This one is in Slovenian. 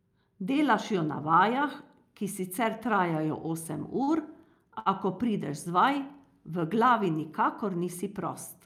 Delaš jo na vajah, ki sicer trajajo osem ur, a ko prideš z vaj, v glavi nikakor nisi prost.